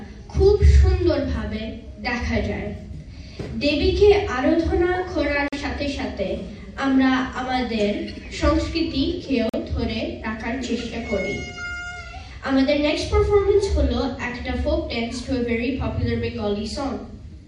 খুব সুন্দরভাবে দেখা যায় দেবীকে আরাধনা করার সাথে সাথে আমরা আমাদের সংস্কৃতিকেও ধরে রাখার চেষ্টা করি আমাদের নেক্সট পারফরমেন্স হলো একটা folk dance to a very popular Bengali song